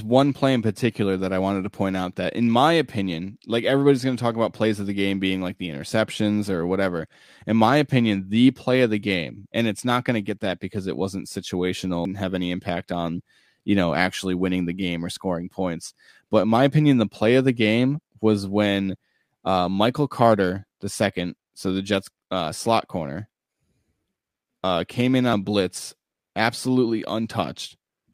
one play in particular that I wanted to point out that, in my opinion, like everybody's going to talk about plays of the game being like the interceptions or whatever. In my opinion, the play of the game, and it's not going to get that because it wasn't situational didn't have any impact on, you know, actually winning the game or scoring points. But in my opinion, the play of the game was when uh, Michael Carter, the second, so the Jets uh, slot corner, uh, came in on a blitz absolutely untouched